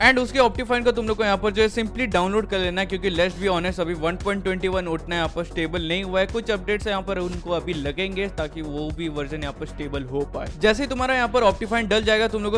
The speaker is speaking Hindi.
एंड उसके ऑप्टिफाइन का तुम लोग को यहाँ पर जो है सिंपली डाउनलोड कर लेना है क्योंकि लेस्ट भी ऑनेस्ट अभी वन पॉइंट ट्वेंटी वन उठना यहाँ पर स्टेबल नहीं हुआ है कुछ अपडेट यहाँ पर उनको अभी लगेंगे ताकि वो भी वर्जन यहाँ पर स्टेबल हो पाए जैसे तुम्हारा यहाँ पर ऑप्टिफाइन डल जाएगा तुम लोग को